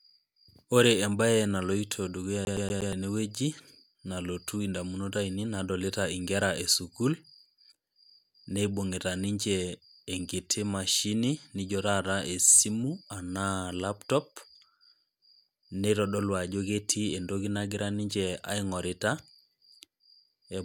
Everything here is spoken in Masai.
Ore embaye naloito dukuya tenewueji, nalotu indamunot ainei nadolita inkera e sukuul, neibung'ita ninche eniti mashini naijo taata esimu anaa laptop, neitodolu ajo ketii entoki ninche naing'orita